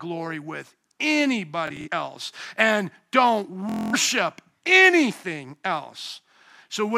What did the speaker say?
glory with anybody else, and don't worship anything else. So, what